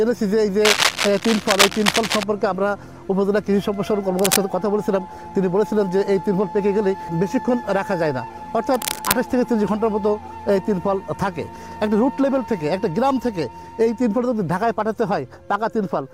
জেনেছি যে এই যে তিন ফল এই তিন ফল সম্পর্কে আমরা উপজেলা কৃষি সম্প্রসারণ কর্মকর্তার সাথে কথা বলেছিলাম তিনি বলেছিলেন যে এই তিন তিরফল পেকে গেলে বেশিক্ষণ রাখা যায় না অর্থাৎ আঠাশ থেকে তিরিশ ঘন্টার মতো এই ফল থাকে একটা রুট লেভেল থেকে একটা গ্রাম থেকে এই ফল যদি ঢাকায় পাঠাতে হয় পাকা ফল